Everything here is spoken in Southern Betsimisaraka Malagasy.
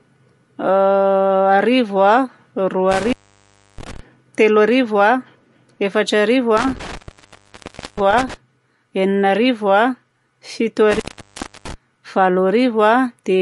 a, arivo a, roa telo arivo a, efatra arivo enina arivo a, fito valo arivo a,